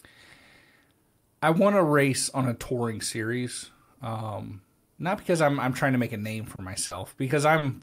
I want to race on a touring series. Um, not because I'm, I'm trying to make a name for myself, because I'm